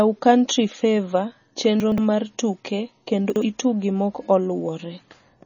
yau country favour, chenro mar tuke, kendo itugi mok oluore